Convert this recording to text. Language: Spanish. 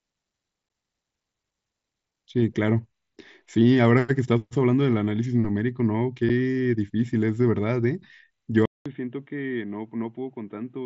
Sí, claro. Sí, ahora que estás hablando del análisis numérico, no, qué difícil es de verdad, ¿eh? Yo a veces siento que no, no puedo con tanto.